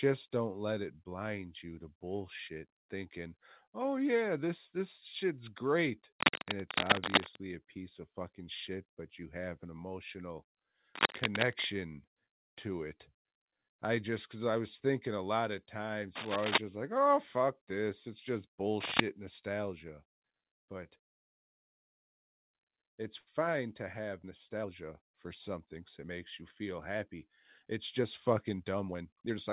Just don't let it blind you to bullshit thinking, "Oh yeah, this this shit's great." And it's obviously a piece of fucking shit, but you have an emotional connection to it. I just because I was thinking a lot of times where I was just like, oh fuck this, it's just bullshit nostalgia. But it's fine to have nostalgia for something so it makes you feel happy. It's just fucking dumb when you're just